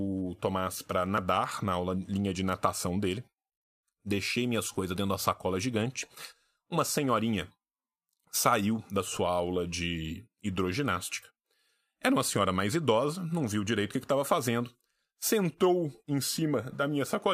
o Tomás para nadar na aula linha de natação dele. Deixei minhas coisas dentro da sacola gigante. Uma senhorinha saiu da sua aula de hidroginástica. Era uma senhora mais idosa, não viu direito o que estava fazendo. Sentou em cima da minha sacolinha